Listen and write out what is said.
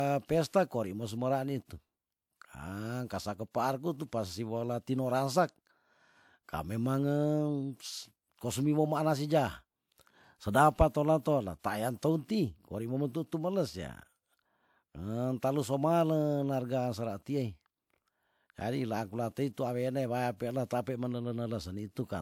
pesta kori musemera nitu ha kasa kepaarku tu pasiwo la tinoransak ka memangeng ko sumiwo ma nasi ja sedap patola tola payan teun ti kori memetu tumeles y talus so male narga sera tiei jadi laa kula tei tu awene waya peila tape menele nele seni tukan